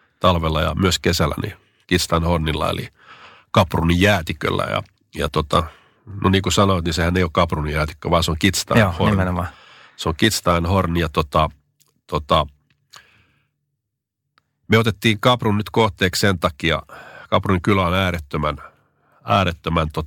talvella ja myös kesällä niin hornilla eli Kaprun jäätiköllä ja, ja tota, no niin kuin sanoit, niin sehän ei ole Kaprun jäätikkö, vaan se on Horn. Joo, nimenomaan. Se on Horn, ja tota, tota, me otettiin Kaprun nyt kohteeksi sen takia, Kaprun kylä on äärettömän, äärettömän tota